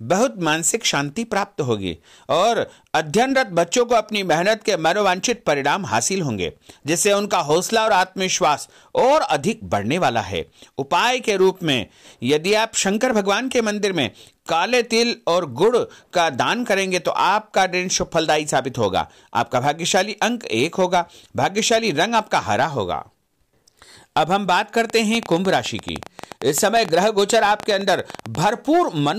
बहुत मानसिक शांति प्राप्त होगी और अध्ययनरत बच्चों को अपनी मेहनत के मनोवांछित परिणाम हासिल होंगे जिससे उनका हौसला और आत्मविश्वास और अधिक बढ़ने वाला है उपाय के रूप में यदि आप शंकर भगवान के मंदिर में काले तिल और गुड़ का दान करेंगे तो आपका दिन शुभ फलदायी साबित होगा आपका भाग्यशाली अंक एक होगा भाग्यशाली रंग आपका हरा होगा अब हम बात करते हैं कुंभ राशि की इस समय ग्रह गोचर आपके अंदर भरपूर